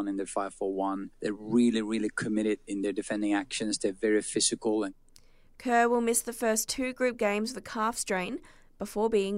in their 5-4-1. They're really, really committed in their defending actions. They're very physical. And- Kerr will miss the first two group games with a calf strain before being